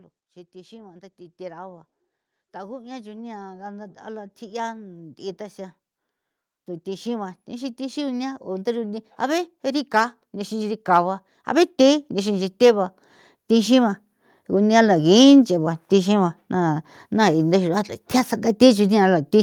nche thexigua nda the thi ragua thajo'ia chujnia nganda tala tji'a nthi thaxa ko thi xigua ixi thi xi uniaa o nthara nthiee ave erika nixi irika'ua ave the ixi nche the ba thi xiua unialah gii nche guate ixi gua na nai nthe xru a the tsiasa nga thi chujniara thi